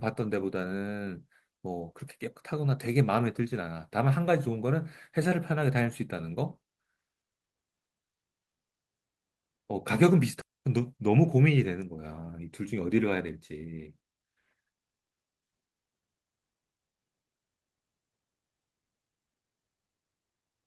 봤던 데보다는 뭐 그렇게 깨끗하거나 되게 마음에 들진 않아. 다만 한 가지 좋은 거는 회사를 편하게 다닐 수 있다는 거? 어, 가격은 비슷한데 너, 너무 고민이 되는 거야. 이 둘 중에 어디를 가야 될지.